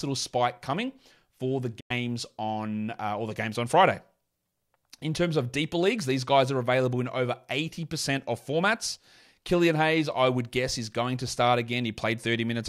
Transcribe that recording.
little spike coming for the games on uh, or the games on Friday. In terms of deeper leagues, these guys are available in over 80% of formats. Killian Hayes, I would guess, is going to start again. He played 30 minutes